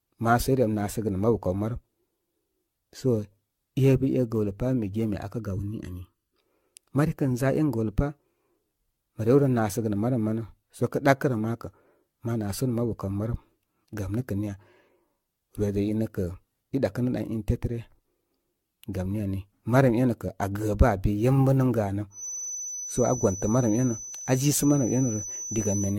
Maasə irem nasəgə nə makaw marəm. So ébə é gawlə pá mi gemin akə gaw niani. mari kən za én gəwləpá mə rew ren nasəgə nə marəm manə, sə kə ɗakə rə ma, má nasu nə mabu kaw marəm gam nə kə niya. wide ine kə i ɗakə nə ɗan in təə ryə. Gamni ani marəm énə kə aa gəbə aa bé. yembənəm ganəm. So aa gontə marəm énə. Aá zɨsə marəm énə rə. Diga mene